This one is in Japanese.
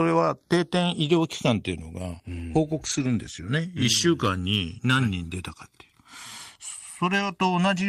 れは定点医療機関っていうのが報告するんですよね、うん、1週間に何人出たかっていう。はいそれと同じ